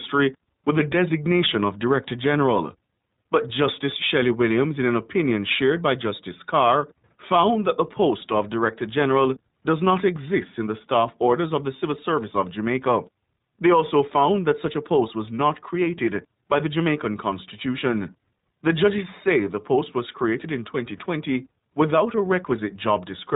ministry with the designation of director general. But Justice Shelley Williams, in an opinion shared by Justice Carr, found that the post of director general does not exist in the staff orders of the civil service of Jamaica. They also found that such a post was not created by the Jamaican constitution. The judges say the post was created in 2020 without a requisite job